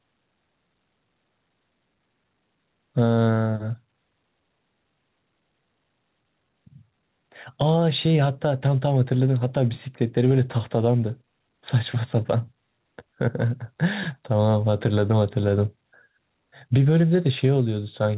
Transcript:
Ha. Aa şey hatta tam tam hatırladım. Hatta bisikletleri böyle tahtadandı. Saçma sapan. Tamam hatırladım hatırladım. Bir bölümde de şey oluyordu sanki.